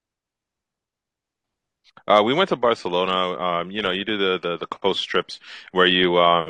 Uh, we went to Barcelona. Um, you know, you do the, the the coast trips where you um